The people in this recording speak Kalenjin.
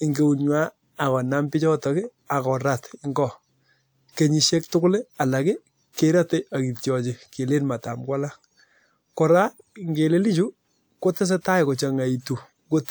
en ngeunwan ak konam bichotok ii ak korat en ng'o kenyisiek tugul ii alak kerote ak kityochi kelelen marakowalak, kora ngelelichu kotesetai kochang'aitu koten